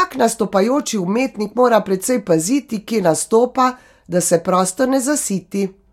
nastopajoči umetnik mora precej paziti, kje nastopa, da se prostor ne zasiti.